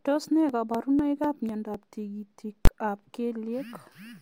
Tos nee kabarunoik ap miondoop tigitik ap kelyeek?